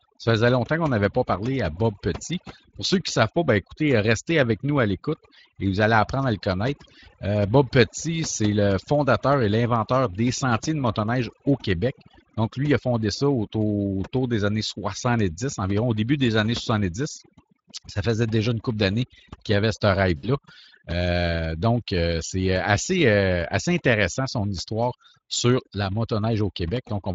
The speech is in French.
Ça faisait longtemps qu'on n'avait pas parlé à Bob Petit. Pour ceux qui ne savent pas, ben écoutez, euh, restez avec nous à l'écoute et vous allez apprendre à le connaître. Bob Petit, c'est le fondateur et l'inventeur des sentiers de motoneige au Québec. Donc lui, il a fondé ça autour, des années 70, environ au début des années 70. Ça faisait déjà une couple d'années qu'il avait ce rêve-là. Euh, donc, euh, c'est euh, assez, assez intéressant son histoire sur la motoneige au Québec. Donc, on